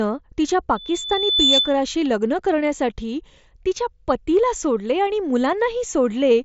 तिच्या पाकिस्तानी प्रियकराशी लग्न करण्यासाठी तिच्या पतिला सोडले आणि मुलांना ही सोडले